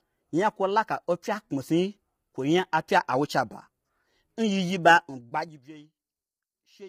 nyakwo laka opya kpmisnui kwo nya apya awo nchei aba n yiyi ɓa n gbagyi byei sheyi